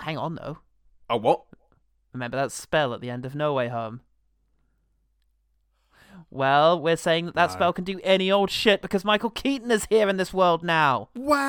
hang on though. Oh what? Remember that spell at the end of No Way Home. Well, we're saying that that no. spell can do any old shit because Michael Keaton is here in this world now.